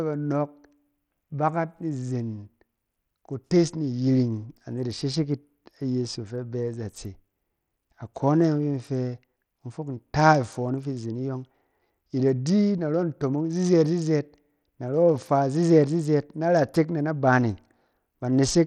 ba nɔɔk bakat ni zen kutes ni yiring anet isheshek 'it, ayeso fɛ a bɛ nazatse, akɔne yɔng fin in fɛ in fok nta ifɔn afi zen iyɔng. I da di narɔ ntomong zɛɛt zɛɛt, narɔ ifa zɛɛt zɛɛt, na ratek na naban ne, ba nesek